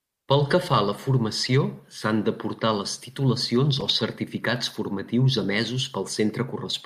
Pel que fa a la formació, s'han d'aportar les titulacions o certificats formatius emesos pel centre corresponent.